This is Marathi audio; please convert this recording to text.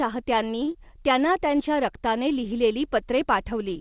चाहत्यांनी त्यांना त्यांच्या रक्ताने लिहिलेली पत्रे पाठवली.